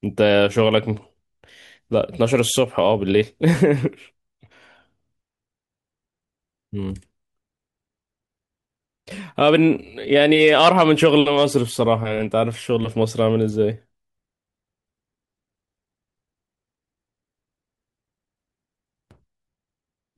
أنت شغلك لا 12 الصبح اه بالليل مم. اه بن... يعني أرحم من شغل مصر بصراحة يعني أنت عارف الشغل في مصر عامل ازاي